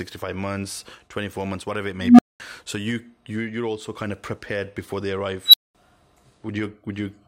65 months 24 months whatever it so you, you you're also kind of prepared before they arrive would you would you